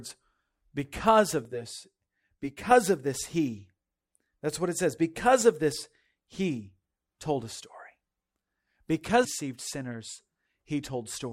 because of this, because of this, he, that's what it says, because of this, he told a story. Because received sinners, he told